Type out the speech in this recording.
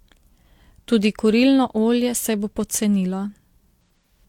Tudi kurilno olje se bo pocenilo.